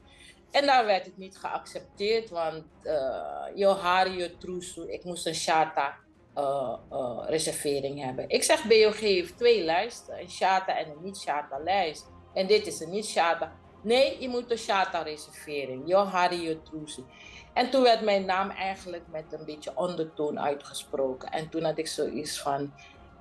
En daar werd het niet geaccepteerd, want uh, je Trusu, ik moest een Shata eh, eh, reservering hebben. Ik zeg, BOG heeft twee lijsten, een Shata en een niet-Shata lijst. En dit is een niet-Shata. Nee, je moet de shata reserveren. je Yotruzi. En toen werd mijn naam eigenlijk met een beetje ondertoon uitgesproken. En toen had ik zoiets van.